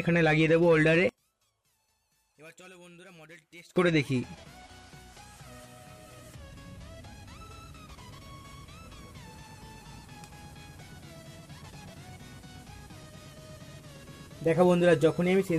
এখানে লাগিয়ে দেবো হোল্ডারে এবার চলো বন্ধুরা মডেল টেস্ট করে দেখি দেখো বন্ধুরা যখনই আমি